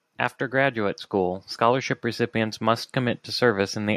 After graduate school, scholarship recipients must commit to service in the